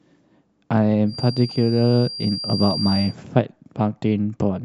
I am particular in about my fried pumpkin prawn